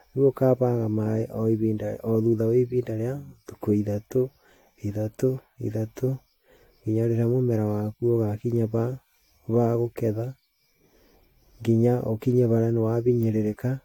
Reu ũkahe maaĩ o thũtha wa ihinda rĩa thikũ ithatũ, ithatũ, ithatũ nginya rĩrĩa mũmera wakũ ũgakĩnya ba gũketha, ngĩnya ũkinye harĩa nĩ wabinyĩrĩrĩka